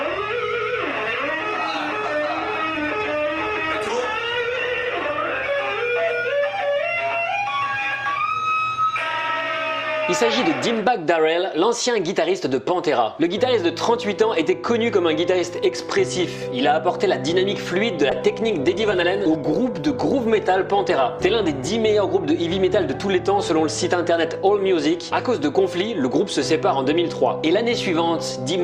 Il s'agit de Dimebag Darrell, l'ancien guitariste de Pantera. Le guitariste de 38 ans était connu comme un guitariste expressif. Il a apporté la dynamique fluide de la technique d'Eddie Van Halen au groupe de groove metal Pantera. C'est l'un des 10 meilleurs groupes de heavy metal de tous les temps selon le site internet AllMusic. À cause de conflits, le groupe se sépare en 2003. Et l'année suivante,